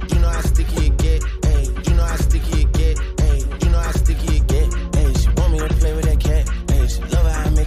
You know how sticky it get. Hey. You know how sticky